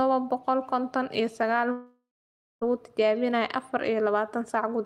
laba boqol konton iyo sagaal lagu tijaabiyay afaar iyo labatan-saac